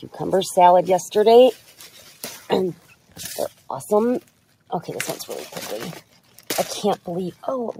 cucumber salad yesterday. And they're awesome. Okay, this one's really prickly. I can't believe, oh,